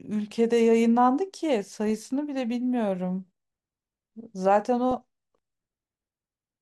ülkede yayınlandı ki sayısını bile bilmiyorum. Zaten o